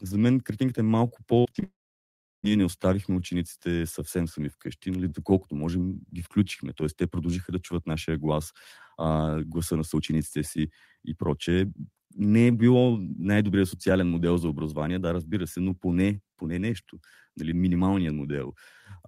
за мен картинката е малко по-оптимистична, ние не оставихме учениците съвсем сами вкъщи, нали, доколкото можем ги включихме, Тоест, те продължиха да чуват нашия глас, а, гласа на съучениците си и проче. Не е било най-добрият социален модел за образование, да, разбира се, но поне, поне нещо, нали, минималният модел.